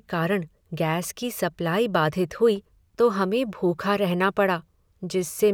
कारण गैस की सप्लाई बाधित हुई तो हमें भूखा रहना पड़ा जिससे